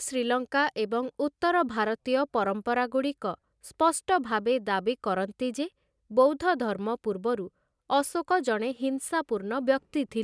ଶ୍ରୀଲଙ୍କା ଏବଂ ଉତ୍ତର ଭାରତୀୟ ପରମ୍ପରାଗୁଡ଼ିକ ସ୍ପଷ୍ଟ ଭାବେ ଦାବି କରନ୍ତି ଯେ ବୌଦ୍ଧଧର୍ମ ପୂର୍ବରୁ ଅଶୋକ ଜଣେ ହିଂସାପୂର୍ଣ୍ଣ ବ୍ୟକ୍ତି